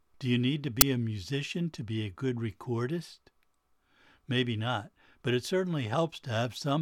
Do you need to be a musician to be a good recordist? Maybe not, but it certainly helps to have some